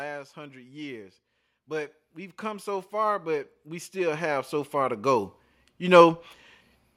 last hundred years but we've come so far, but we still have so far to go. You know,